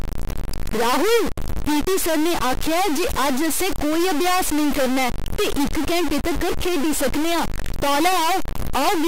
Rahul! PT. Sir ने आखेआ ऐ जे अज्ज असें कोई अभ्यास नेईं करना ऐ ते इक घैंटे तक्कर खेढी सकने आं! तौले आओ, आओ